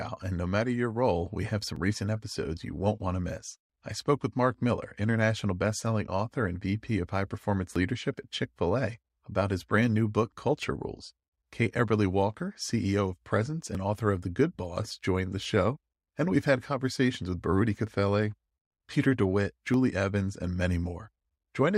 about, and no matter your role, we have some recent episodes you won't want to miss. I spoke with Mark Miller, international best-selling author and VP of High Performance Leadership at Chick-fil-A, about his brand new book Culture Rules. Kate Eberle Walker, CEO of Presence and author of The Good Boss, joined the show, and we've had conversations with Baruti Kafele, Peter DeWitt, Julie Evans, and many more. Join